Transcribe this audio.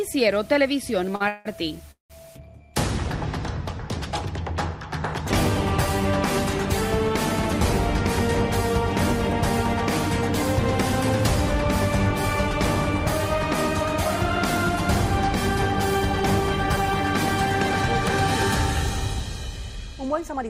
Noticiero Televisión Martí.